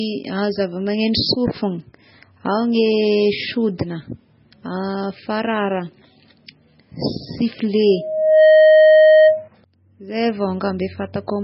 a zavamanegno sofogna ao gne sodigna, farara, siflet, izay avao angamba fantako